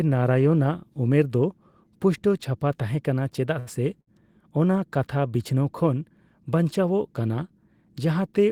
ᱱᱟᱨᱟᱭᱚᱱ ᱱᱟᱜ ᱩᱢᱚᱨ ᱫᱚ ᱯᱩᱥᱴᱟᱹᱣ ᱪᱷᱟᱯᱟ ᱛᱟᱦᱮᱸ ᱠᱟᱱᱟ ᱪᱮᱫᱟᱜ ᱥᱮ ᱚᱱᱟ ᱠᱟᱛᱷᱟ ᱵᱤᱪᱷᱱᱟᱹᱣ ᱠᱷᱚᱱ ᱵᱟᱱᱪᱟᱣᱚᱜ ᱠᱟᱱᱟ, ᱡᱟᱦᱟᱛᱮ